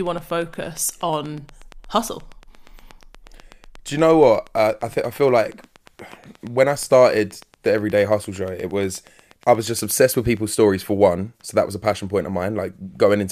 you want to focus on hustle? Do you know what uh, I think? I feel like when I started the Everyday Hustle show. It was I was just obsessed with people's stories for one, so that was a passion point of mine. Like going into